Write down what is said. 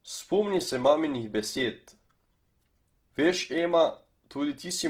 Spomni se maminih besed: "Veš, Ema, tudi ti si